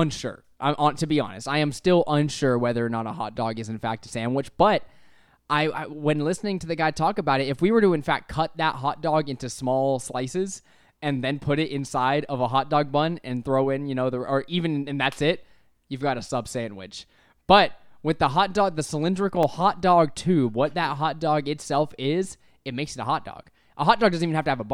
unsure. I'm to be honest. I am still unsure whether or not a hot dog is in fact a sandwich, but I, I, when listening to the guy talk about it, if we were to in fact cut that hot dog into small slices and then put it inside of a hot dog bun and throw in, you know, the or even and that's it, you've got a sub sandwich. But with the hot dog, the cylindrical hot dog tube, what that hot dog itself is, it makes it a hot dog. A hot dog doesn't even have to have a